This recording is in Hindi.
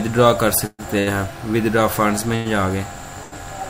विदड्रा कर सकते हैं विदड्रा फंड्स में जाके